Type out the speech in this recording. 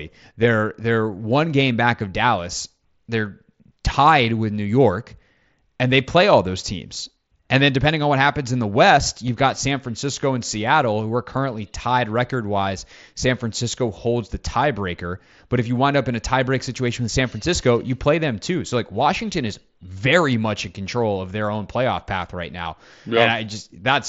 They're they're one game back of Dallas. They're tied with New York and they play all those teams. And then depending on what happens in the West, you've got San Francisco and Seattle who are currently tied record-wise. San Francisco holds the tiebreaker, but if you wind up in a tiebreak situation with San Francisco, you play them too. So like Washington is very much in control of their own playoff path right now. Yeah. And I just that's